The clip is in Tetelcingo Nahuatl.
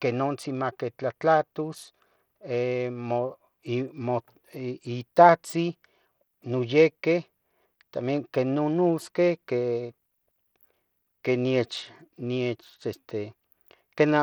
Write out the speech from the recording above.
quenontzin maquin tlatlutlahtos itahtzin noyehqueh también quinunutzqueh ninech quenah